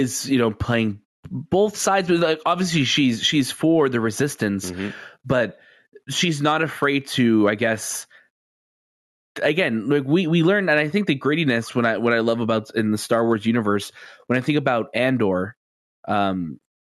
you know playing both sides, but like obviously she's she's for the resistance, mm-hmm. but she's not afraid to I guess again like we we learned and i think the grittiness when i what i love about in the star wars universe when i think about andor um